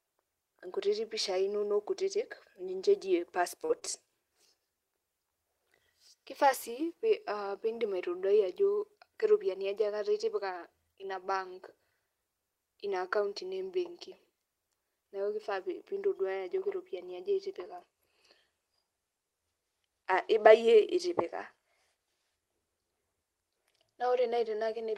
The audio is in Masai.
Inkutitik pishai inonok kutitik ninye eji passport. Kifaa si pidim aitoduai ajo keropiyiani aja aikata itipika ina akaunt ino ebenki. Neeku kifaa pintoduaya ajo keropiyiani aja itipika. Ibayie itipika. Na ore nai tenaa kene